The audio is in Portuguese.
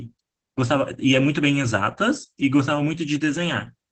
gostava, ia muito bem em exatas e gostava muito de desenhar,